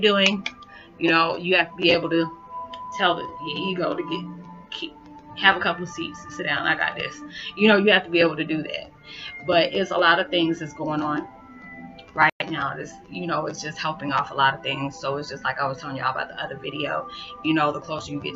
doing? You know, you have to be able to tell the ego to get keep, have a couple of seats sit down i got this you know you have to be able to do that but it's a lot of things that's going on right now this you know it's just helping off a lot of things so it's just like i was telling y'all about the other video you know the closer you get